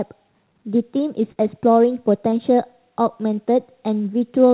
app the team is exploring potential augmented and virtual